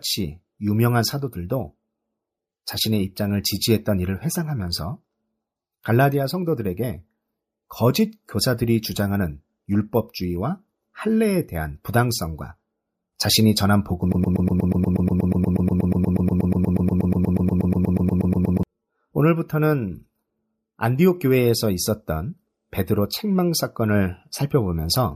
기둥같이 유명한 사도들도 자신의 입장을 지지했던 일을 회상하면서 갈라디아 성도들에게 거짓 교사들이 주장하는 율법주의와 할례에 대한 부당성과 자신이 전한 복음의 오늘부터는 안디옥 교회에서 있었던 베드로 책망 사건을 살펴보면서